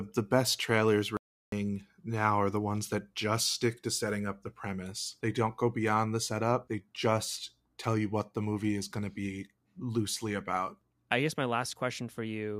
the best trailers we're seeing now are the ones that just stick to setting up the premise. They don't go beyond the setup, they just tell you what the movie is going to be loosely about. I guess my last question for you